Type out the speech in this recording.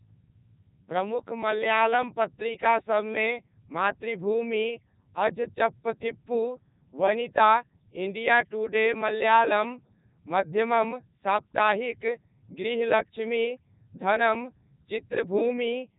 प्रमुख मलयालम पत्रिकासबमे मातृभूमि अझचप्पथिप्पू, वनिता, इण्डिया टुडे मलयालम, मध्यमम साप्ताहिक, गृहलक्ष्मी, धनम, चित्रभूमि,